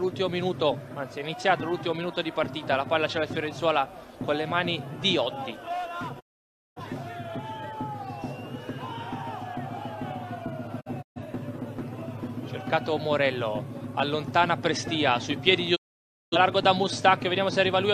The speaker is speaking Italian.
l'ultimo minuto, anzi è iniziato l'ultimo minuto di partita, la palla c'è la Fiorenzuola con le mani di Oddi. Cercato Morello, allontana Prestia sui piedi di largo da Mustacchio, vediamo se arriva lui o